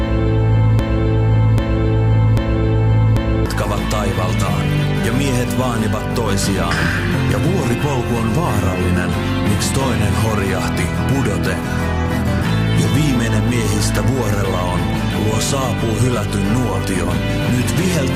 jatkavat taivaltaan, ja miehet vaanivat toisiaan. Ja vuoripolku on vaarallinen, miksi toinen horjahti pudoten. Jo viimeinen miehistä vuorella on luo saapuu hylätyn nuotion. Nyt viheltää